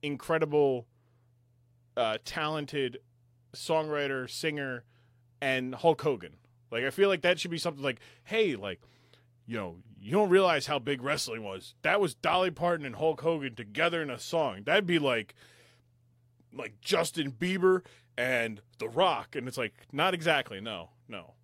incredible, uh, talented songwriter, singer, and Hulk Hogan, like I feel like that should be something like, hey, like, you know, you don't realize how big wrestling was. That was Dolly Parton and Hulk Hogan together in a song. That'd be like like Justin Bieber and The Rock. And it's like, not exactly, no, no.